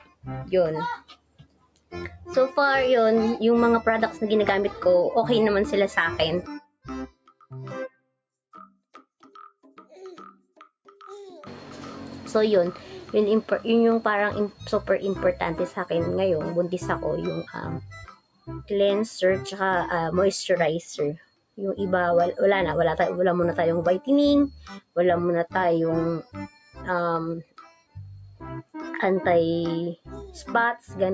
Yun. So far, yun, yung mga products na ginagamit ko, okay naman sila sa akin. So yun, yun, yun yung parang imp super importante sa akin ngayon. Buntis ako yung um, cleanser tsaka uh, moisturizer. Yung iba wala, wala na, wala wala muna tayong whitening, wala muna tayong um, anti spots,